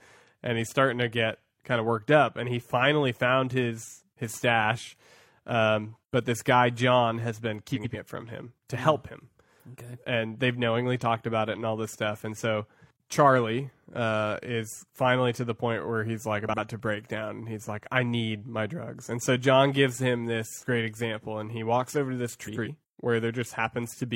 and he's starting to get kind of worked up. And he finally found his his stash, um, but this guy John has been keeping it from him to hmm. help him. Okay. And they've knowingly talked about it and all this stuff. And so Charlie uh, is finally to the point where he's like about to break down. He's like, I need my drugs. And so John gives him this great example. And he walks over to this tree where there just happens to